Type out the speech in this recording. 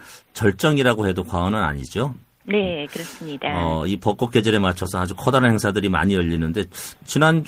절정이라고 해도 과언은 아니죠. 네, 그렇습니다. 어, 이 벚꽃 계절에 맞춰서 아주 커다란 행사들이 많이 열리는데 지난